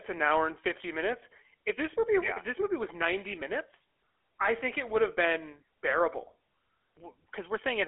an hour and 50 minutes if this movie, yeah. if this movie was ninety minutes, I think it would have been bearable. Because we're saying it,